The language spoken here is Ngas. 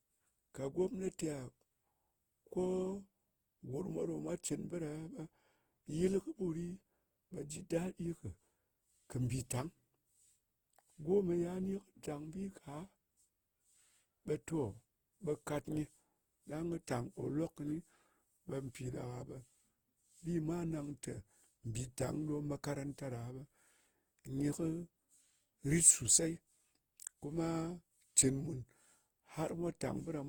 Ka gomnati a? Ko gurm mwa ɗo mwa cɨn bɨ ɗa, ɓe yɨl kɨɓut ɗɨ, ɓe ji ɗadi kɨ mbìtang. Go ne ya ni kɨ tàng bi ka, ɓe to, ɓe kat nyɨ, ɗang kɨ tàng kò lok kɨni. Ɓe mpi ɗa ɗak-a ɓe bi mwa nang tè mbìtang ɗo makaranta ɗa, ɓe nyɨ kɨ rit sosey. Kuma cɨn ko mwa tàng bɨ ɗa